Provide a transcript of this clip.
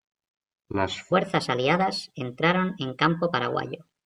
Las fuerzas aliadas entraron en campo paraguayo.